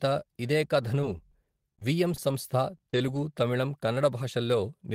ఇదే కథను వి.ఎం. సంస్థ తెలుగు, తమిళం, కన్నడ భాషల్లో